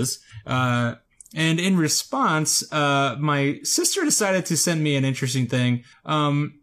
Uh, and in response, uh, my sister decided to send me an interesting thing. Um,